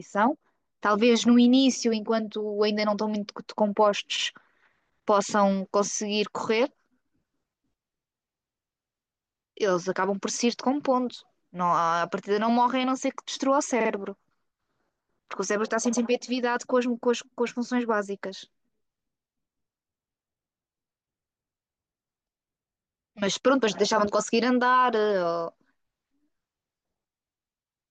Talvez no início, enquanto ainda não estão muito decompostos, possam conseguir correr, eles acabam por se ir decompondo. Não, a partida não morrem a não ser que destrua o cérebro, porque o cérebro está sempre em atividade com as, com as, com as funções básicas. Mas pronto, depois deixavam de conseguir andar. eh, ou-